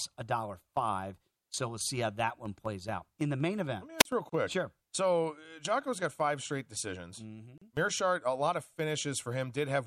a dollar five. So we'll see how that one plays out in the main event. Let me ask real quick. Sure. So uh, Jotko's got five straight decisions. Mm-hmm. Meerschaert, a lot of finishes for him. Did have